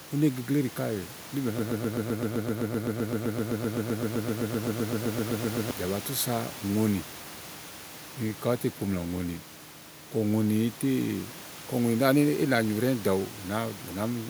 ù nè gegle íɖì kàè ùnà fà ba tù sa ùŋònì ni kà tè kpomlà ùŋònì kɔ ùŋònì zá nɔni éyi na nyù ɖɛ́ɛ́ ɖo awu, ù nàa mì